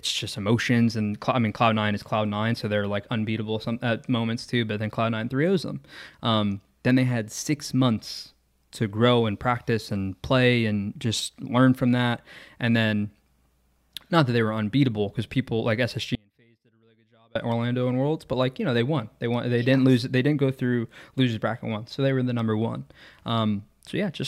it's just emotions and I mean Cloud Nine is Cloud Nine, so they're like unbeatable some at uh, moments too. But then Cloud Nine 3-0s them. Um, then they had six months to grow and practice and play and just learn from that, and then not that they were unbeatable because people like SSG at Orlando and Worlds, but like you know they won, they won, they didn't lose, they didn't go through losers bracket once, so they were the number one. Um, so yeah, just